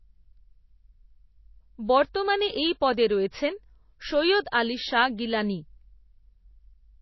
বর্তমানে এই পদে রয়েছেন, সৈয়দ আলি শাহ গিলানি